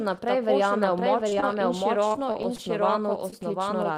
tako še naprej verjame v močno in široko osnovano ciklično